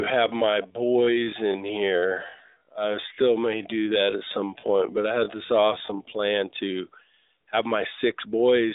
have my boys in here. I still may do that at some point, but I had this awesome plan to have my six boys